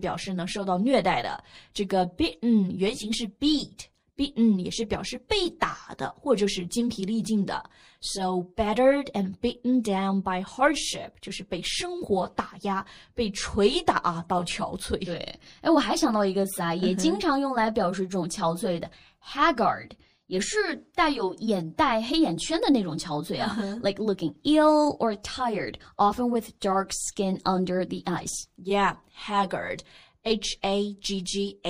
表示呢受到虐待的。这个 bitten 原形是 beat。beaten 也是表示被打的，或者是精疲力尽的。So battered and beaten down by hardship 就是被生活打压、被捶打啊到憔悴。对，哎，我还想到一个词啊，也经常用来表示这种憔悴的，haggard。也是带有眼袋、黑眼圈的那种憔悴啊，like looking ill or tired, often with dark skin under the eyes. Yeah, haggard. H A G G